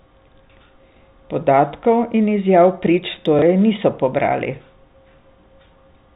Podatkov in izjav prič torej niso pobrali.